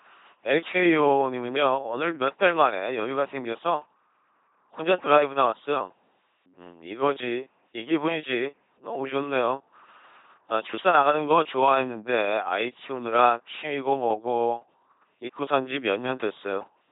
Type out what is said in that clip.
LKO님은요, 오늘 몇 달 만에 여유가 생겨서 혼자 드라이브 나왔어요. 음, 이거지. 이 기분이지. 너무 좋네요. 아, 출산 나가는 거 좋아했는데 아이 키우느라 취미고 뭐고 입고 산 지 몇 년 됐어요.